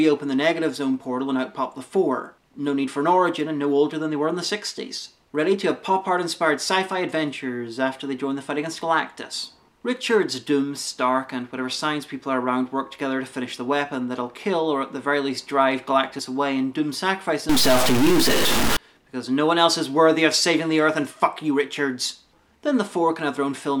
reopen the Negative Zone portal and out pop the Four. No need for an origin, and no older than they were in the 60s. Ready to have pop art inspired sci fi adventures after they join the fight against Galactus. Richards, Doom, Stark, and whatever science people are around work together to finish the weapon that'll kill, or at the very least drive Galactus away, and Doom sacrifices himself to use it. Because no one else is worthy of saving the Earth, and fuck you, Richards! Then the four can have their own film